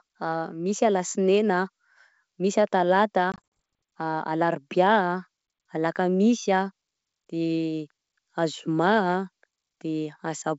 a: misy alasinena, misy talata, alarobià, alakamisy, de azoma, de